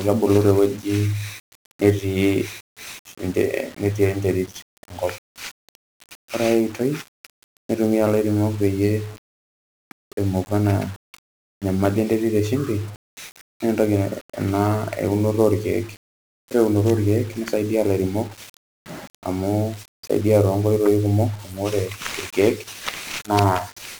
kebulu teweji netii interit. Ore aiotoi naitumiya ilairemok peyie emoku ena inyamali enterit eshimbi naa ntoki naa eunoto orkiek, ore eunoto orkiek neisaidiya ilairemok amuu eisaidia to nkoitoi kumok amu ore irkiek naa